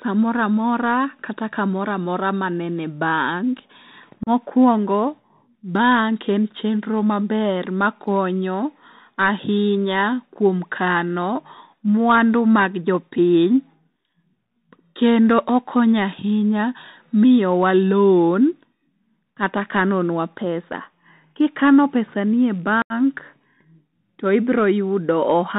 samora amora kata kamoro amora manene bank, mokwongo bank en chenro maber makonyo ahinya kuom kano mwandu mag jopiny. Kendo okonyo ahinya miyowa loan kata kanonwa pesa. Kikano pesani e bank to ibroyudo